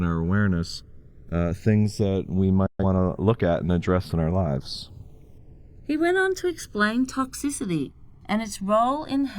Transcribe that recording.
our awareness uh, things that we might want to look at and address in our lives. He went on to explain toxicity and its role in